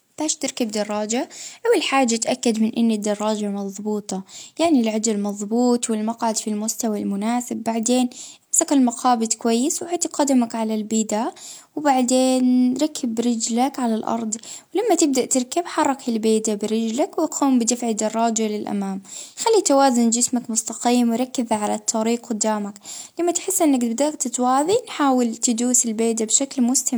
آ تعليم ركوب دراجة، أول شي لازم تختار المكان أعمل ما فيش سيارات وتعدل الكرسي وبعدين تتوازن، وال تتدرب على الدواسات شوية وضروري من تشجيع الشخص يعني الصبر هو